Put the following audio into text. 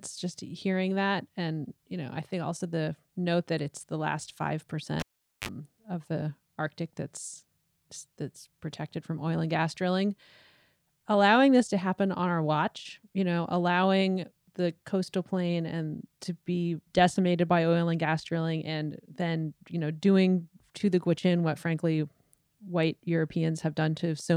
just hearing that, and you know, I think also the note that it's the last five percent um, of the Arctic that's that's protected from oil and gas drilling. Allowing this to happen on our watch, you know, allowing the coastal plain and to be decimated by oil and gas drilling and then, you know, doing to the Gwich'in what frankly white Europeans have done to so